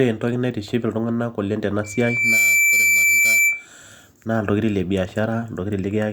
entoki naitiship iltung`anak oleng tena siai naa ore ilmatunda naa iltokitin le biashara, iltokitin likiyaki